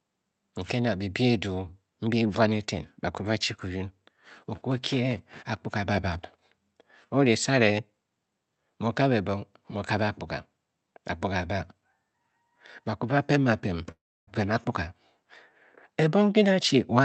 ke na bi byi e du nyi buan elen ba kwu ba chi kinin. o kwu o kie akpuga ba bab. o ri sare. mu o kabe ebong?mu o kabe akpuga akpuga a a ba ba kwu ba pem bapem. akpuga. ebong nki ki da chi wo